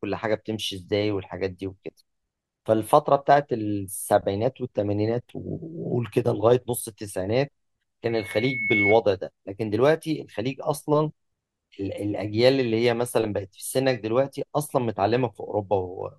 كل حاجه بتمشي ازاي والحاجات دي وكده فالفترة بتاعت السبعينات والثمانينات وقول كده لغاية نص التسعينات كان الخليج بالوضع ده لكن دلوقتي الخليج أصلا ال- الأجيال اللي هي مثلا بقت في سنك دلوقتي أصلا متعلمة في أوروبا ومش